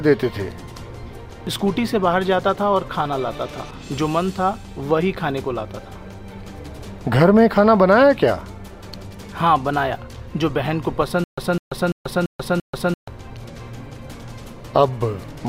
देते थे स्कूटी से बाहर जाता था और खाना लाता था जो मन था वही खाने को लाता था घर में खाना बनाया क्या हाँ बनाया जो बहन को पसंद अब